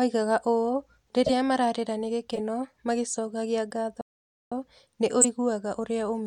Oigaga ũũ: "Rĩrĩa mararĩra nĩ gĩkeno magicokagia ngatho, nĩ ũiguaga ũria